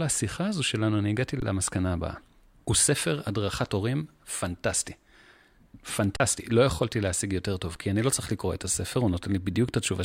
השיחה הזו שלנו, אני הגעתי למסקנה הבאה. הוא ספר הדרכת הורים פנטסטי. פנטסטי, לא יכולתי להשיג יותר טוב, כי אני לא צריך לקרוא את הספר, הוא נותן לי בדיוק את התשובה